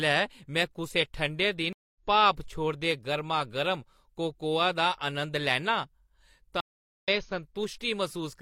में कुसै ठंडे दिन भाप छोड़दे गर्मागर्म कोकोआ दा नंद लैन्ना आं तां में संतुश्टी मसूस